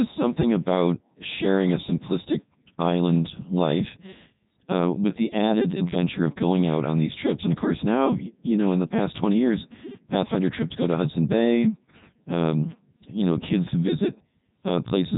just something about sharing a simplistic island life uh, with the added adventure of going out on these trips. And of course, now, you know, in the past 20 years, Pathfinder trips go to Hudson Bay. Um, you know, kids visit uh, places